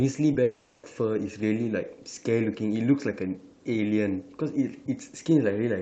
grizzly bear fur is really like scary looking it looks like an alien cause it it's skin is like really like